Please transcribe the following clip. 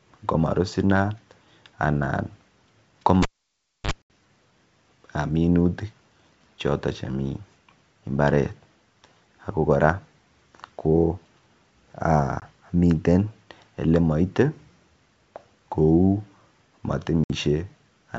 komarus inat anan komangem minutik choton chemii imbaret ako koraa komiten ole moite kouu motemishe